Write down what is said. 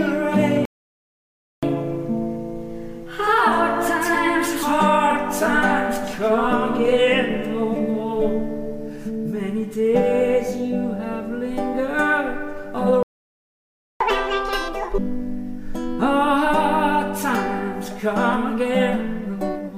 weary. Hard times, hard times, come again no oh, more. Many days you have lingered all around my cabin door. hard times, come again no oh,